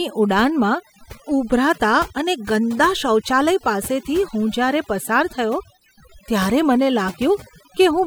ઉડાનમાં ઊભરાતા અને ગંદા શૌચાલય પાસેથી હું જ્યારે પસાર થયો ત્યારે મને લાગ્યું કે હું